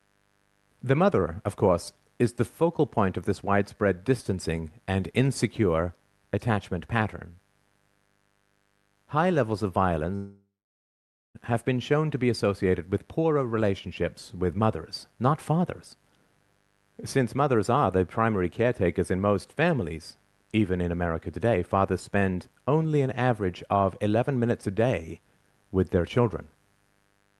The mother, of course, is the focal point of this widespread distancing and insecure attachment pattern. High levels of violence have been shown to be associated with poorer relationships with mothers, not fathers. Since mothers are the primary caretakers in most families, even in America today, fathers spend only an average of 11 minutes a day with their children.